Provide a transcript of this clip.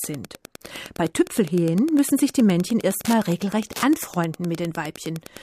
sind. Bei Tüpfelhyänen müssen sich die Männchen erstmal regelrecht anfreunden mit den Weibchen,